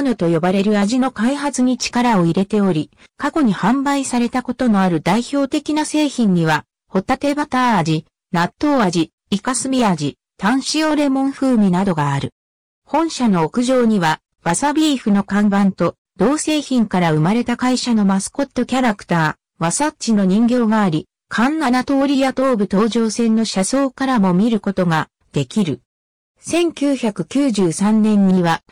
物と呼ばれる味の開発に力を入れており、過去に販売されたことのある代表的な製品には、ホタテバター味、納豆味、イカスミ味、炭塩レモン風味などがある。本社の屋上には、わさビーフの看板と、同製品から生まれた会社のマスコットキャラクター、ワサッチの人形があり、カンナナ通りや東部東上線の車窓からも見ることができる。1993年には